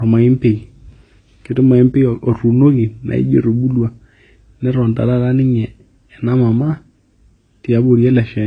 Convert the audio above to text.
ormaembei. Orkiti maembei otuunoki naijo etubulua. Netoonta taata ninye ena mama tiabori ele